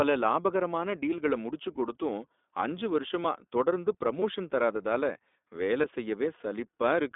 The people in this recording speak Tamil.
பல லாபகரமான டீல்கள முடிச்சு கொடுத்தும் அஞ்சு வருஷமா தொடர்ந்து பிரமோஷன் தராததால வேல செய்யவே சலிப்பா இருக்கு.